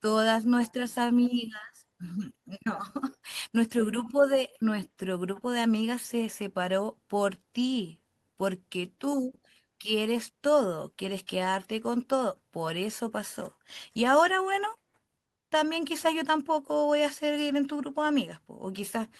Todas nuestras amigas, no, nuestro grupo de, nuestro grupo de amigas se separó por ti, porque tú quieres todo, quieres quedarte con todo, por eso pasó. Y ahora, bueno, también quizás yo tampoco voy a seguir en tu grupo de amigas, po, o quizás,